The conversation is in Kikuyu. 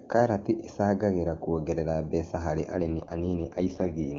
Karati ĩcangagĩra kuongerera mbeca hari arĩmi anini a icagi-inĩ